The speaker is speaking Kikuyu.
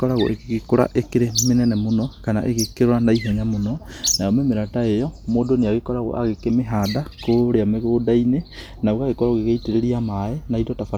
ĩgĩkoragwo ĩgĩgĩkũra ĩkĩrĩ mĩnene mũno, kana ĩgĩkũra naihenya mũno, nayo mĩmera ta ĩyo, mũndũ nĩ agĩkoragwo agĩkĩmĩhanda, kũũrĩa mĩgũnda-inĩ, na ũgagĩkorwo ũgĩgĩitĩrĩria maaĩ, na indo ta